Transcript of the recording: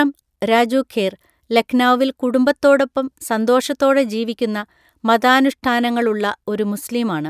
(രാജു ഖേർ) ലഖ്നൗവിൽ കുടുംബത്തോടൊപ്പം സന്തോഷത്തോടെ ജീവിക്കുന്ന മതാനുഷ്ഠാനങ്ങളുള്ള ഒരു മുസ്ലീമാണ്.